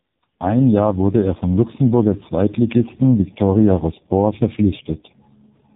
Ein Jahr wurde er vom Luxemburger Zweitligisten Victoria Rosport verpflichtet.